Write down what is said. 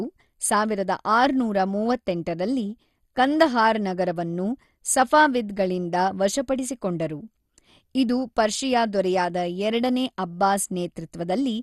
ಸಾವಿರದ ಆರುನೂರ ಮೂವತ್ತೆಂಟರಲ್ಲಿ ಕಂದಹಾರ್ ನಗರವನ್ನು ಸಫಾವಿದ್ ಗಳಿಂದ ವಶಪಡಿಸಿಕೊಂಡರು, ಇದು ಪರ್ಷಿಯಾ ದೊರೆಯಾದ ಎರಡನೇ ಅಬ್ಬಾಸ್ ನೇತೃತ್ವದಲ್ಲಿ